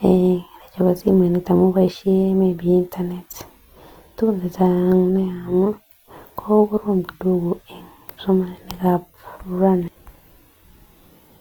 en chebo simoinik amun boishoni mii bik internet tukuk chechang nia ko korom kidogo en kipsomaninikab raini.